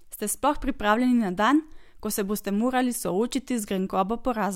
Ste sploh pripravljeni na dan, ko se boste morali soočiti z grenkobo poraza?